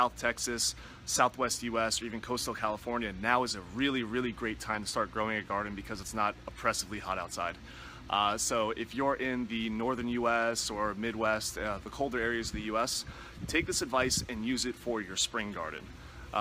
Texas, Southwest US, or even coastal California, now is a really, really great time to start growing a garden because it's not oppressively hot outside. Uh, so if you're in the northern US or Midwest, uh, the colder areas of the US, take this advice and use it for your spring garden. Uh,